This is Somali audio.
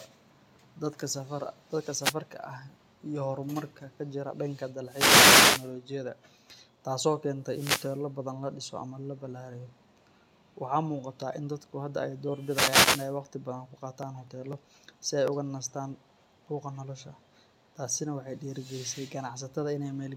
dadka safarta ah tas oo kentay waxaa muqataa in ee door bidayan si ee oga nistan buqa tasena waxee dira galineysa ganacsataada ee